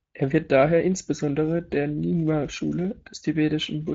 Er wird daher insbesondere in der Nyingma-Schule des tibetischen